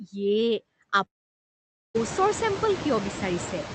ইয়ে। শৌচৰ ছেম্পল কিয় বিচাৰিছে?